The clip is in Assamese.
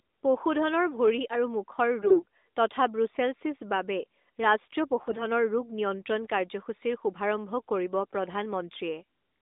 পশুধনৰ ভৰি আৰু মুখৰ ৰোগ তথা ব্ৰূছেলছিছ বাবে ৰাষ্ট্ৰীয় পশুধনৰ ৰোগ নিয়ন্ত্ৰণ কাৰ্যসূচীৰ শুভাৰম্ভ কৰিব প্ৰধানমন্ত্ৰীয়ে